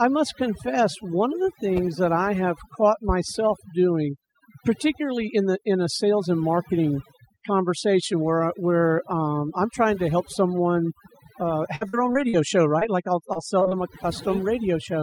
I must confess, one of the things that I have caught myself doing particularly in the in a sales and marketing conversation where where um, I'm trying to help someone uh, have their own radio show, right? Like I'll I'll sell them a custom mm-hmm. radio show,